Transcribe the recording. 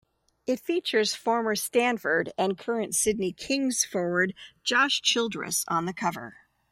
It features former Stanford and current Sydney Kings forward Josh Childress on the cover.